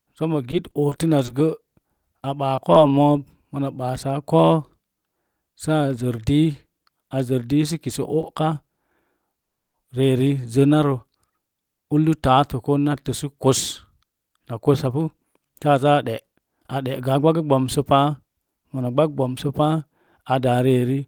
sommo git oǒlən nazgə a ɓaa koo moob mona ɓaasapu koub saa zərdii a zərdii sə kisə o'ka ri'erè zinarə ullət taattə ko nattə na kossapu sə azaaa a ɗe’ mona ɗe’ a ɓaggə ɓamsə paa daari eri